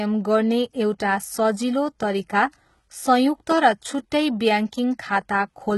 गर्ने एउटा सजिलो तरिका संयुक्त र छुट्टै ब्याङ्किङ खाता